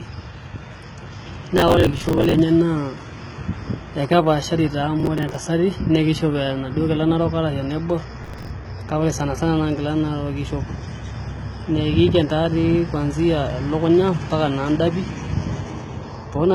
naa ore olkishopo lenye naa kepashari amu ore ntasati naa kishop enaaduo Kila narop arashu enaibor kake ore sani sana na Narook eishop nee keiken taatoi kwanzia elukunya mpaka indapi pooki ake